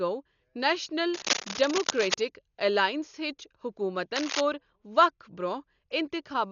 گوٚو national democratic alliance ہٕچ حکومتن کوٚر وق برۅنٛہہ اِنتخابن